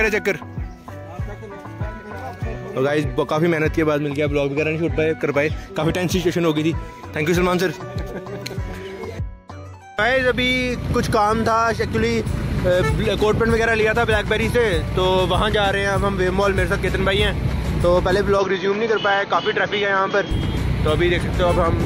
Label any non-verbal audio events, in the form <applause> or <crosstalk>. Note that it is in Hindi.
चेक कर और गाइस काफ़ी मेहनत के बाद मिल गया ब्लॉग वगैरह नहीं छूट पाए कर पाए काफ़ी टाइम सिचुएशन हो गई थी thank you Salman sir guys <laughs> अभी कुछ काम था एक्चुअली कोट पेंट वगैरह लिया था ब्लैकबेरी से तो वहाँ जा रहे हैं अब हम वे मॉल मेरे साथ केतन भाई हैं तो पहले ब्लॉग रिज्यूम नहीं कर पाया काफ़ी ट्रैफिक है यहाँ पर तो अभी देख सकते हो अब हम